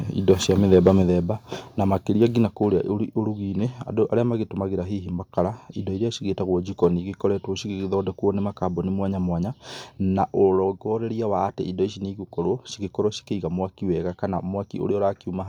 indo cia mĩthemba mĩthemba na makĩria nginya kũrĩa ũruginĩ. Andũ arĩa matũmagĩra hihi makara indo iria cigĩtagwo jiko nĩcikoretwo igĩthondekwo nĩ makambũni mwanya mwanya na ũrongoreria wa atĩ indo ici nĩigũkorwo cigĩkorwo cikĩiga mwaki wega, kana mwaki ũrĩa ũrakiuma